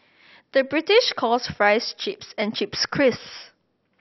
the British calls fries chips and chips crisps